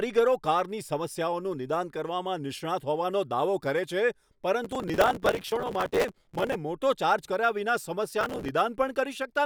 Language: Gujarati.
કારીગરો કારની સમસ્યાઓનું નિદાન કરવામાં નિષ્ણાંત હોવાનો દાવો કરે છે પરંતુ 'નિદાન પરીક્ષણો' માટે મને મોટો ચાર્જ કર્યા વિના સમસ્યાનું નિદાન પણ કરી શકતા